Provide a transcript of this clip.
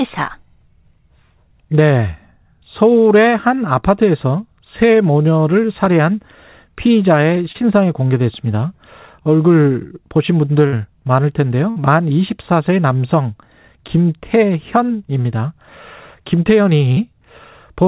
시사. 네. 서울의 한 아파트에서 새 모녀를 살해한 피의자의 신상이 공개됐습니다. 얼굴 보신 분들 많을 텐데요. 만 24세 남성 김태현입니다. 김태현이